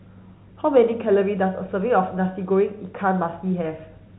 how many calorie does a serving of Nasi Goreng Ikan Masin have